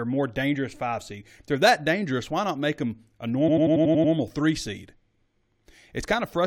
a more dangerous five seed? If they're that dangerous, why not make them a normal three seed? It's kind of